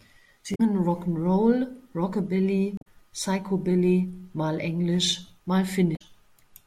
Sie sangen Rock'n' Roll, Rockabilly, Psychobilly, mal englisch, mal finnisch.